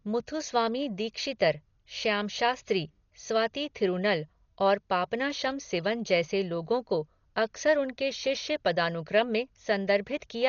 मुथुस्वामी दीक्षितर, श्याम शास्त्री, स्वाति थिरूनल और पापनाशम सिवन जैसे लोगों को अक्सर उनके शिष्य पदानुक्रम में संदर्भित किया